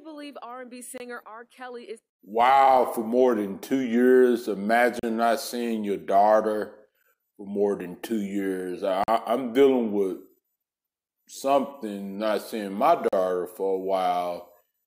believe R&B singer R. Kelly is. Wow, for more than two years. Imagine not seeing your daughter for more than two years. I, I'm dealing with something, not seeing my daughter for a while,